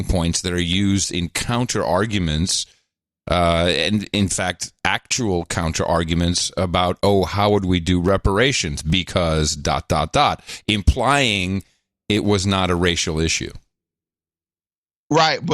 points that are used in counter arguments, uh, and in fact, actual counter arguments about oh, how would we do reparations because dot dot dot, implying it was not a racial issue. Right,